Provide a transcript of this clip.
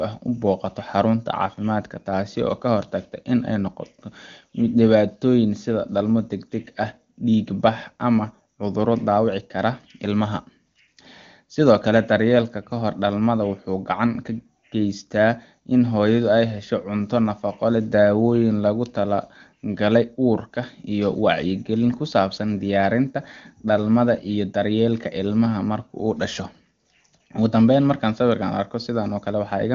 ah u booqato xarunta caafimaadka – taas oo ka hortag u noqon karta dhibaatooyin sida dhalmo deg-deg ah, dhiig-bax, ama cudurro dhaawici kara ilmaha. Sidoo kale, daryeelka kahor dhalmada wuxuu gacan ka geystaa in hooyadu hesho cunto nafaqo leh, dawoyin loogu tala galay uurka, iyo wacyigelin ku saabsan diyaarinta dhalmada iyo daryeelka ilmaha marka uu dhasho. Ugu dambayn, markaan arko sawir sidan ah, waxa iiga